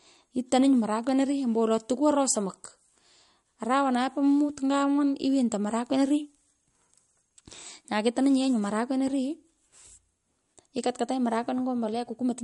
itononyi marakwian ompowolo tukuu aro somok arawanae po omur nko anywan tonnyi marakwen ompowolo tukuu aroo somok, ara wanae po mut cho ongwan iwenyi ito marakwen orii, ikutkatanyi, marakwen nkoo mbolea kukumotinanye